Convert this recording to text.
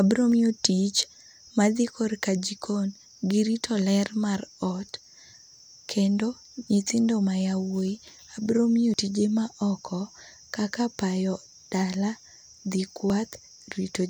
abro miyo tich madhi korka jikon gi rito ler mar ot kendo nyithindo ma yawuoy abro miyo tije ma oko kaka payo dala, dhi kwath ,rito